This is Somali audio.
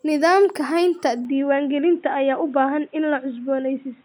Nidaamka haynta diiwaangelinta ayaa u baahan in la cusbooneysiisto.